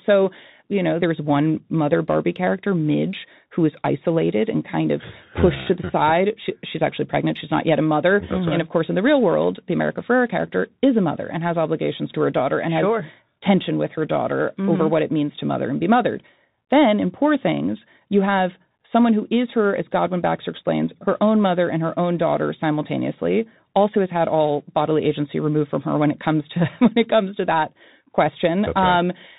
So you know, there's one mother Barbie character, Midge, who is isolated and kind of pushed to the side. She, she's actually pregnant. She's not yet a mother. And of course, in the real world, the America Ferrera character is a mother and has obligations to her daughter and has sure. tension with her daughter mm-hmm. over what it means to mother and be mothered. Then in Poor Things, you have someone who is her, as Godwin Baxter explains, her own mother and her own daughter simultaneously, also has had all bodily agency removed from her when it comes to when it comes to that question. Right. Um,